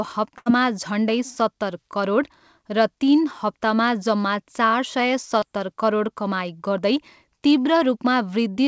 हप्तामा झन्डै सत्तर करोड र तिन हप्तामा जम्मा चार सय सत्तर करोड कमाइ गर्दै तीव्र रूपमा वृद्धि